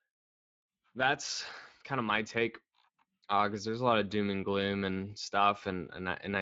that's kind of my take because uh, there's a lot of doom and gloom and stuff, and and I, and I